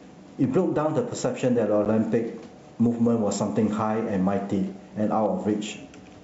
it broke down the perception that Olympic movement was something high and mighty and out of reach